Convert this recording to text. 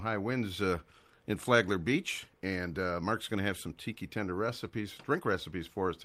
high winds uh, in Flagler Beach, and uh, Mark's going to have some tiki tender recipes, drink recipes for us